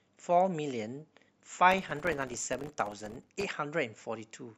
four million five hundred ninety seven thousand eight hundred and forty two